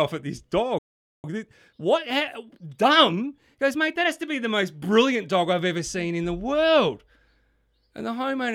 off at this dog? What? How, dumb. He goes, Mate, that has to be the most brilliant dog I've ever seen in the world. And the homeowner